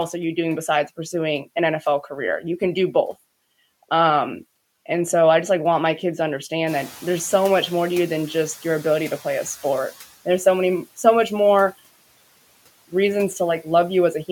else are you doing besides pursuing an NFL career? You can do both. Um, and so I just like want my kids to understand that there's so much more to you than just your ability to play a sport. There's so many, so much more reasons to like love you as a